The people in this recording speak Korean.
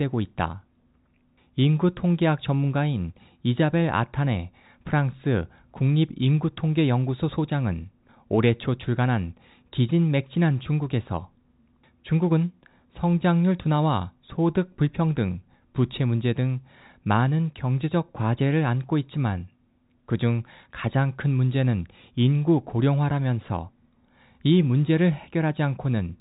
있다. 인구 통계학 전문가인 이자벨 아탄의 프랑스 국립인구통계연구소 소장은 올해 초 출간한 기진맥진한 중국에서 중국은 성장률 둔화와 소득 불평등, 부채 문제 등 많은 경제적 과제를 안고 있지만 그중 가장 큰 문제는 인구 고령화라면서 이 문제를 해결하지 않고는